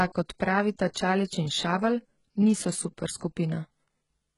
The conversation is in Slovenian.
A, kot pravita Čalić in Šavel, niso superskupina.